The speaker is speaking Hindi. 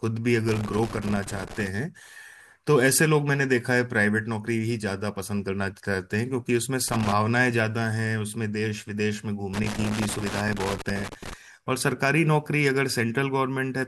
खुद भी अगर ग्रो करना चाहते हैं तो ऐसे लोग मैंने देखा है प्राइवेट नौकरी ही ज़्यादा पसंद करना चाहते हैं क्योंकि उसमें संभावनाएं ज़्यादा हैं उसमें देश विदेश में घूमने की भी सुविधाएं बहुत हैं और सरकारी नौकरी अगर सेंट्रल गवर्नमेंट है